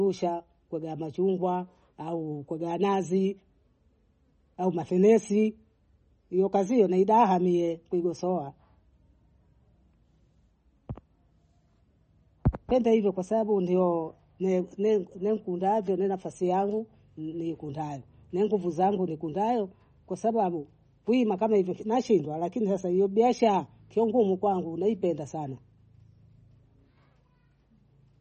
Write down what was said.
Arusha, kuja machungwa au kugwaa nazi au mafenesi, hiyo kazi iyo nidaha mie kugosoa. vyote hivyo kwa sabu ndio mi- min- minkundavyo mi nafasi yangu nikundayo, mi nguvu zangu nikundayo kwa sababu hii makama hivi nashindwa lakini hasa ile biashaa kiengumu kwangu naipenda sana